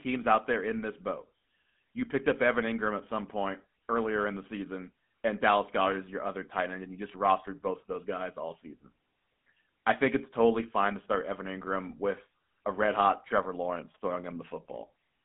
teams out there in this boat. You picked up Evan Engram at some point earlier in the season, and Dallas Goedert is your other tight end, and you just rostered both of those guys all season. I think it's totally fine to start Evan Engram with a red hot Trevor Lawrence throwing him the football.